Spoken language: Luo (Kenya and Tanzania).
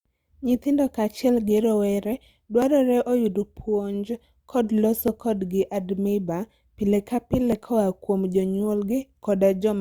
Nyithindo kaachiel gi rowere dwarore oyud puonj kod loso kodgi admiba pile ka pile koa kuom jonyuolgi koda joma